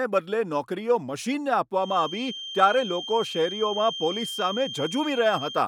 બદલે નોકરીઓ મશીનને આપવામાં આવી ત્યારે લોકો શેરીઓમાં પોલીસ સામે ઝઝૂમી રહ્યાં હતાં